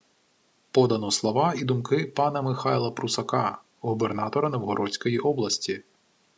Подано слова і думки пана Михайла Прусака, губернатора Новгородської області